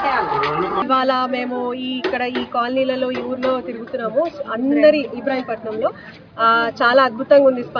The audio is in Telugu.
ఇవాళ మేము ఈ ఇక్కడ ఈ కాలనీలలో ఈ ఊర్లో తిరుగుతున్నాము అందరి ఇబ్రాహీంపట్నంలో చాలా అద్భుతంగా ఉంది